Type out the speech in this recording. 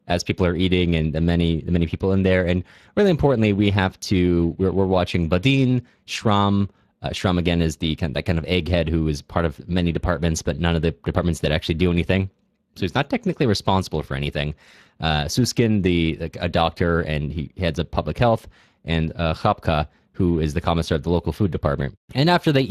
as people are eating and the many the many people in there and really importantly we have to we're, we're watching Badin Shram uh, Shram again is the kind that kind of egghead who is part of many departments but none of the departments that actually do anything so he's not technically responsible for anything uh, Suskin, the a doctor, and he heads up public health, and uh, Khapka, who is the commissar of the local food department. And after they